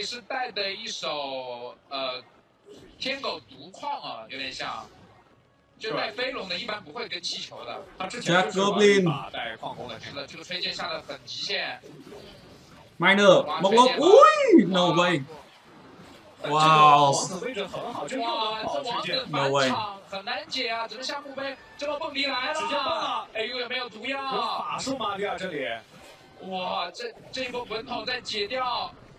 是带的一首呃，天狗独矿啊，有点像。就带飞龙的，一般不会跟气球的。他之前哥林，把带放空了，这个这个推荐下的很极限。m i n e r 猛龙，喂，No way！哇，王子位置很好，就用王子推荐。很难解啊，只能下墓碑。这个蹦迪来了，哎呦，有没有毒药？有法术吗？对啊，这里。哇，这这一波滚筒在解掉，